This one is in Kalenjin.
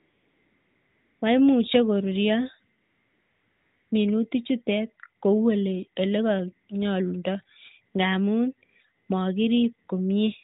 Maimuche koruryo minutik chutet kou ole kanyalundo ngamun makirib komie.